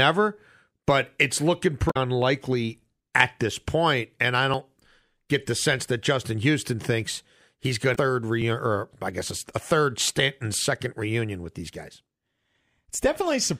never, but it's looking pretty unlikely at this point, and I don't get the sense that Justin Houston thinks he's going third reunion, or I guess a third stint and second reunion with these guys. It's definitely